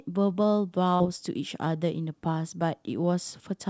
verbal vows to each other in the past but it was futile